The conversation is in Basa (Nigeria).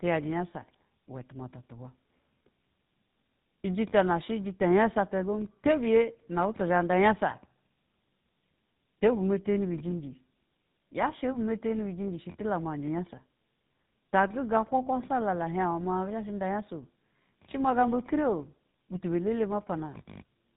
tɛ yajɛ hyasa iwɛ tumata tu bwɛ, jɛta na nɛ shɛ jata hyasa ta gom tebiyɛ ha butu ba nda hyasa tɛ bɛ mɛtɛni bijinji ha shi ɛbi mɛtɛni bɛ jinji i shɛ tilɛ ma hjɛ hyasa, ra siaa kwe kwa saigia hiɛn iwɛ ma ba zha shɛ a nda yansa o shi ma samba kirio, butu bɛ lɛlɛ, ma pana